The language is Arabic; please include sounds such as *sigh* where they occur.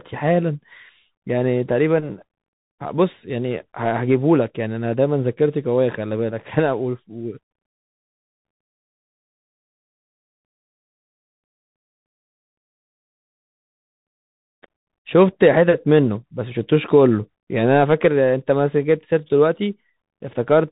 حالا يعني تقريبا بص يعني هجيبهولك يعني أنا دايما ذاكرتي قوية خلي بالك *laughs* أنا أقول شفت حتت منه بس مش شفتوش كله يعني انا فاكر انت مثلا جبت سيرته دلوقتي افتكرت